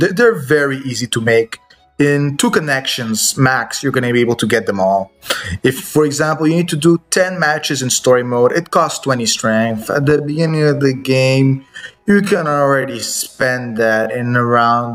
They're very easy to make. In two connections max, you're going to be able to get them all. If, for example, you need to do 10 matches in story mode, it costs 20 strength. At the beginning of the game, you can already spend that in around,